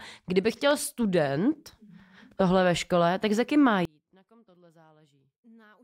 kdyby chtěl student tohle ve škole, tak za kým má jít? Na kom tohle záleží? Na